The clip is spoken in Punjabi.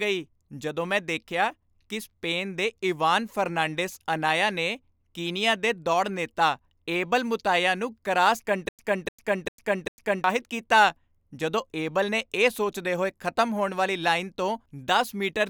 ਗਈ ਜਦੋਂ ਮੈਂ ਦੇਖਿਆ ਕੀ ਸਪੈਨ ਦੇ ਇਵਾਨ ਫਰਨਾਂਡੀਜ਼ ਅਨਾਇਆ ਨੇ ਕੀਨੀਆ ਦੇ ਦੌੜ ਨੇਤਾ ਏਬਲ ਮੁਤਾਇਆ ਨੂੰ ਕਰਾਸ ਕੰਟਰੀ ਉਤਸ਼ਾਹਿਤ ਕੀਤਾ ਜਦੋਂ ਏਬਲ ਨੇ ਇਹ ਸੋਚਦੇ ਹੋਏ ਖ਼ਤਮ ਹੋਣ ਵਾਲੀ ਲਾਈਨ ਤੋਂ ਦਸ ਮੀਟਰ